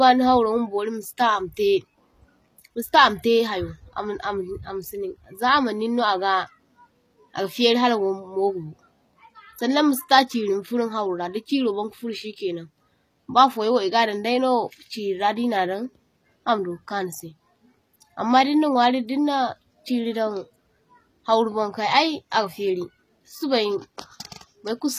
nihawro ma bori masita amatai amatai hayo ama ama ama siniŋ, za amaŋ niŋ no aga feari hala mo mogabo, sannaŋ masita chiri ma furo ni hawrora da chiro banka furo shikainaŋ ba fa’yo e gadaŋ daino chirira, dinadaŋ ama duka kanusai amma dinna nwari dinna chiri dan hawruboŋ ay aga fairi susubay baykulu